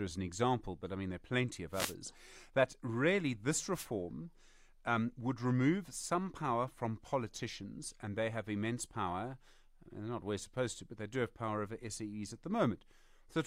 as an example, but I mean, there are plenty of others. That really, this reform um, would remove some power from politicians, and they have immense power. they're not where supposed to, but they do have power over SOEs at the moment. So it